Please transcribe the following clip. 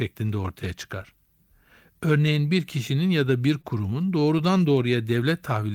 şeklinde ortaya çıkar. Örneğin bir kişinin ya da bir kurumun doğrudan doğruya devlet tahvili